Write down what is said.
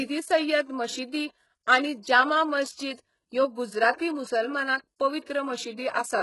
सिदी सैय्यद मशिदी आनी जामा मस्जिद ह्यो गुजराती मुसलमानांक पवित्र मशिदी आसात.